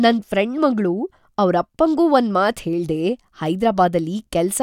ನನ್‌ ಫ್ರೆಂಡ್ ಮಗ್ಳು ಅವರಪ್ಪಂಗೂ ಒಂದ್ಮಾತ್ ಹೇಳ್ದೆ ಹೈದರಾಬಾದಲ್ಲಿ ಕೆಲ್ಸ‌